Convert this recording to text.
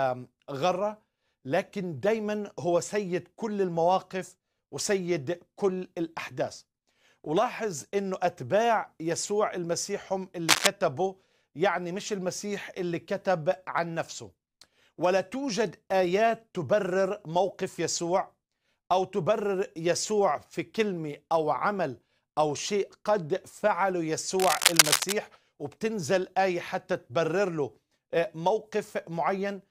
غرة لكن دايما هو سيد كل المواقف وسيد كل الأحداث ولاحظ أنه أتباع يسوع المسيح هم اللي كتبوا يعني مش المسيح اللي كتب عن نفسه ولا توجد آيات تبرر موقف يسوع أو تبرر يسوع في كلمة أو عمل أو شيء قد فعله يسوع المسيح وبتنزل آية حتى تبرر له آه، موقف معين